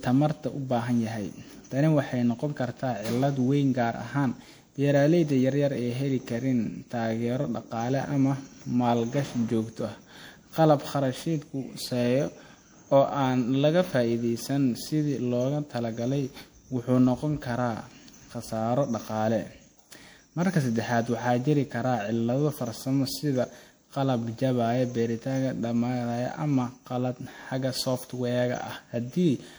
tamarta uu u baahan yahay. Tani waxay noqon kartaa cillad weyn gaar ahaan beeraleyda yaryar ee aan heli karin taageero dhaqaale ama maalgashi joogto ah. Qalab kharashkiisu sarreeyo oo aan laga faa’iidin sidii loogu talagalay wuxuu noqon karaa khasaaro dhaqaale. Marka saddexaad, waxaa jiri kara cillado farsamo sida qalab jabaya, bateriga dhamaanaya, ama qalad xagga software-ka ah. Haddii